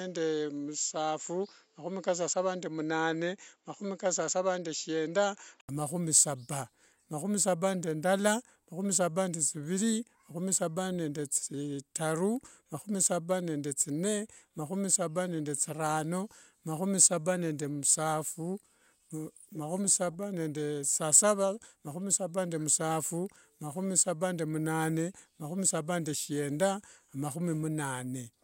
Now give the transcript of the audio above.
nde musaphu, makhumi kesasava nde munane, makhumi kesasava nde shienda, amakhumi saba. makhumi saba nde ndala, makhumi saba nde thiviri, makhumi saba nde thi taru, makhumi saba nde thirano, makhumi saba nde musaphu, makhumi saba nde kesasava makhumi saba nde munane, makhumi saba nde shienda makhumi munane.